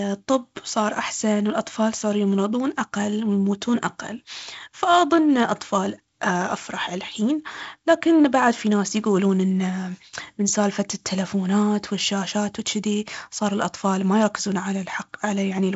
صار أحسن والأطفال صاروا يمرضون أقل، ويموتون أقل. فأضن ان الأطفال أفرح ألحين، لكن بعد في ناس يقولون عن سالفة التيلفونات والشاشات وجدي، صاروا الأطفال ما يركزون على الحق- على يعني